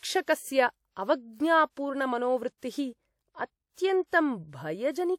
शिक्षकस्य अवज्ञापूर्णमनोवृत्तिः अत्यन्तं भयजनिका